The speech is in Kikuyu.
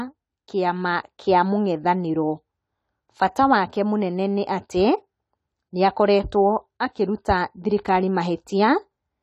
kĩama kĩa mũngethanĩro, bata wake mũnene nĩ atĩ, nĩakoretwo akĩruta thirikari mahĩtia,